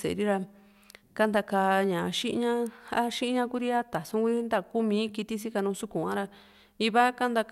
kaanta ká xiña a xiña kuuri a tasún kuuri nta kuumí kiti sikanú suku´n ha´ra iva kanta